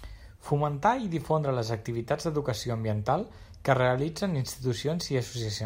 Fomentar i difondre les activitats d'educació ambiental que realitzen institucions i associacions.